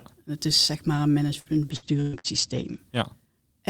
Het is zeg maar een management-besturingssysteem. Ja.